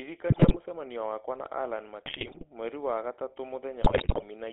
Ndĩrikania mũcemanio wakwa na Allan MachimMweri wa gatatũ mũthenya wa ikũmi na